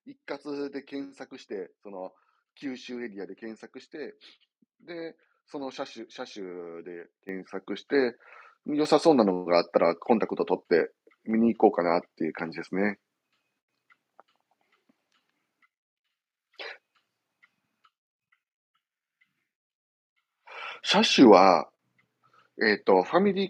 一括で検索して、その、九州エリアで検索して、で、その車種、車種で検索して、良さそうなのがあったらコンタクト取って見に行こうかなっていう感じですね。車種は、えっと、ファミリー